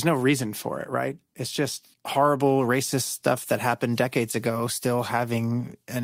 no reason for it, right? It's just horrible racist stuff that happened decades ago, still having an